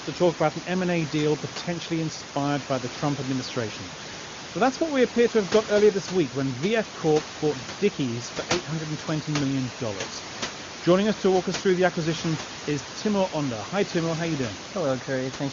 to talk about an M&A deal potentially inspired by the Trump administration. But that's what we appear to have got earlier this week when VF Corp bought Dickies for $820 million. Joining us to walk us through the acquisition is Timur Onder. Hi Timur, how are you doing? Hello Currie, thanks